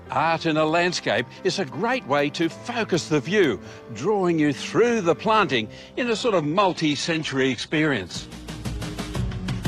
Art in a landscape is a great way to focus the view, drawing you through the planting in a sort of multi-century experience.